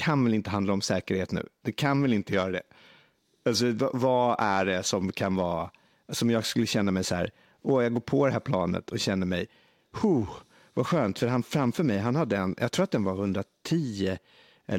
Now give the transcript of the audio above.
kan väl inte handla om säkerhet nu. Det kan väl inte göra det. Alltså vad är det som kan vara, som jag skulle känna mig så här, åh jag går på det här planet och känner mig, huh, vad skönt, för han framför mig, han hade en, jag tror att den var 110, eller